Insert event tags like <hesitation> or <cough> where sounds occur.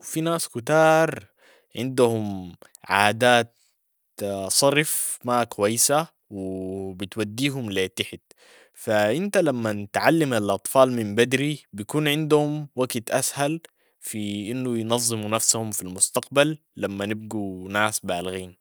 في ناس كتار عندهم عادات <hesitation> صرف ما كويسة وبتوديهم لي تحت، فانت لمن تعلم الاطفال من بدري بيكون عندهم وقت اسهل في انو ينظموا نفسهم في المستقبل لمن يبقوا ناس بالغين.